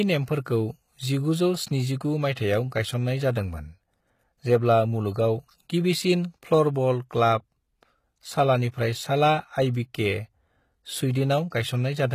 नेमफोरखौ 1979 मायथाइयाव गायसननाय जादोंमोन, जेब्ला मुलुगाव गिबिसिन फ्ल'रबल क्लाब, सालानिफ्राय साला आईबीके, स्वीड्नआव गायसननाय